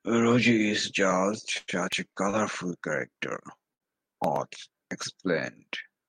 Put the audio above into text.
"Rosie is just such a colourful character," Oates explained.